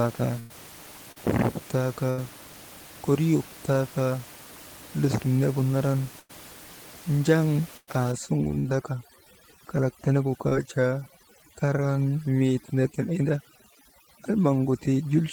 taa kaa «hesitation» koriyok taa kaa, listik negu naran njaŋ aasuŋun laka kalak tenegu kaa jaa karan mii tindagin inda almaŋgu tii jul sun